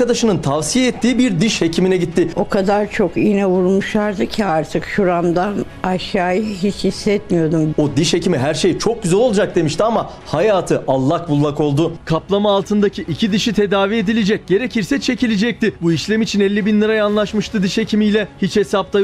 arkadaşının tavsiye ettiği bir diş hekimine gitti. O kadar çok iğne vurmuşlardı ki artık şuramdan aşağıyı hiç hissetmiyordum. O diş hekimi her şey çok güzel olacak demişti ama hayatı allak bullak oldu. Kaplama altındaki iki dişi tedavi edilecek gerekirse çekilecekti. Bu işlem için 50 bin liraya anlaşmıştı diş hekimiyle. Hiç hesapta